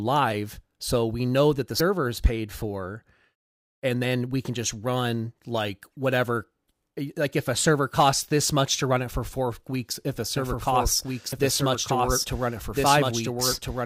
live, so we know that the server is paid for, and then we can just run like whatever like if a server costs this much to run it for four weeks, if a server costs this much to work to run it for five weeks,